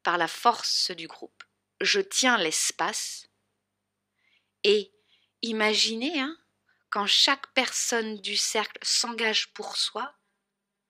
par la force du groupe je tiens l'espace. Et imaginez, hein, quand chaque personne du cercle s'engage pour soi,